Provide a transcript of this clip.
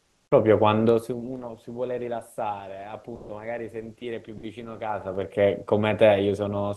proprio quando si- uno si vuole rilassare, appunto, magari sentire più vicino casa, perché come te io sono,